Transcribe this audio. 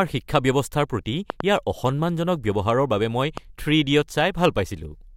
শিক্ষা ব্যৱস্থাৰ প্ৰতি ইয়াৰ অসন্মানজনক ব্যৱহাৰৰ বাবে মই "থ্ৰী ইডিয়টছ" চাই ভাল পাইছিলো।